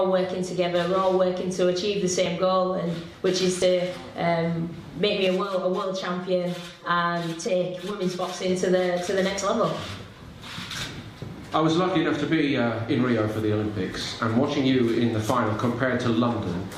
all working together, we're all working to achieve the same goal, and which is to um, make me a world a world champion and take women's boxing to the to the next level. I was lucky enough to be uh, in Rio for the Olympics and watching you in the final compared to London.